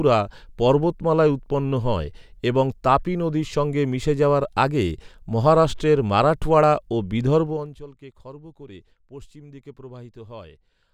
পর্বতমালায় উৎপন্ন হয় এবং তাপি নদীর সঙ্গে মিশে যাওয়ার আগে, মহারাষ্ট্রের মারাঠওয়াড়া ও বিদর্ভ অঞ্চলকে খর্ব করে পশ্চিম দিকে প্রবাহিত হয়।